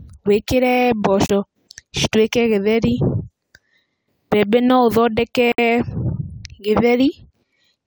wĩkĩre mboco cituĩke gĩtheri. Mbembe no ũthondeke gĩtheri